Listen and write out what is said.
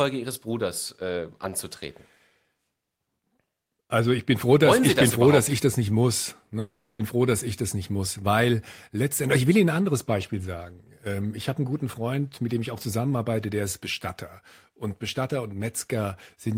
Ihres Bruders äh, anzutreten. Also ich bin froh, dass ich das bin froh, dass ich das nicht muss. Ne? bin froh, dass ich das nicht muss, weil letztendlich, ich will Ihnen ein anderes Beispiel sagen. Ähm, ich habe einen guten Freund, mit dem ich auch zusammenarbeite, der ist Bestatter. Und Bestatter und Metzger sind